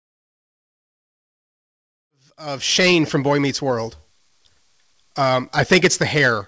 Robbie. So that kid reminds me of of Shane from Boy Meets World. Um, I think it's the hair.